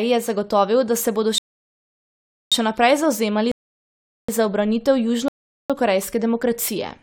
je zagotovil, da se bodo še naprej zavzemali za ubranitev južnokorejske demokracije.